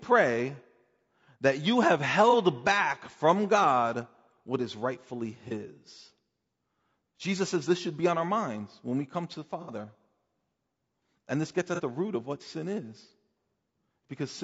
pray that you have held back from God what is rightfully His. Jesus says this should be on our minds when we come to the Father. And this gets at the root of what sin is. Because sin